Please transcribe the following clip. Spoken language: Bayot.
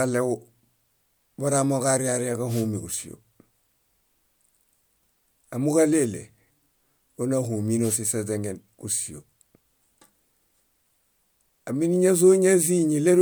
boramooġo ariãriã káhumiġusio. Amooġo áɭeɭe, ónahuno seseźengen kúsio. Ániñazoñaziiñiɭerexuri,